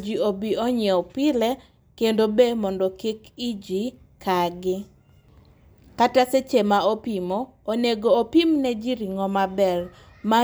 jii obi onyiew pile kendo be mondo kik iji kagi. Kata seche ma opimo onego opimne jii ring'o maber